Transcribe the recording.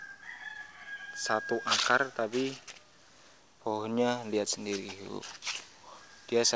satu akar tapi pohonnya lihat sendiri dia